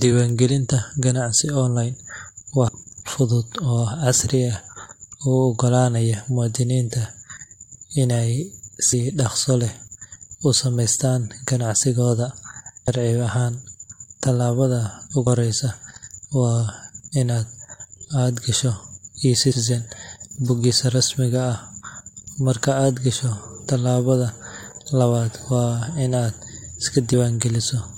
Diiwan galinta ganacsi online waxaa fudhud oo casri ah uogalaanaya muadiniinta in ey si daqsi leh usameystaan ganacsigoodha sharci ahaan. Talaabadha uguhoreysa waa inaad gasho e- citizens bogisa rasmiga ah. Marka aad gasho laabadha labaad waa inaad iskadiwaangaliso